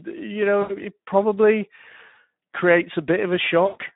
you know, it probably creates a bit of a shock.